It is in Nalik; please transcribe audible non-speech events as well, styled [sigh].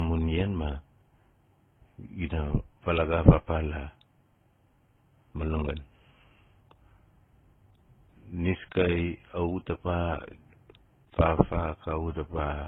mun ian maa dina avalagaaf a paa la malanggan [noise] nis kaiaut a paa, faa, faa, ka ut apaa